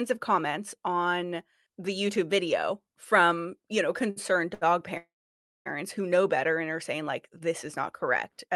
of comments on the YouTube video from you know concerned dog parents who know better and are saying like this is not correct